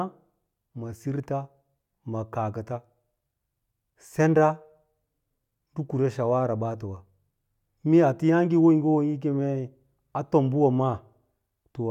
ma sirs ma kaakɚta senda ngɚ kura shawara babwa mee ateyààge yi wo hoo yi kemeri a tom baɓa maa